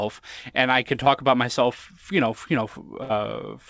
and I can talk about myself, you know, you know, uh, for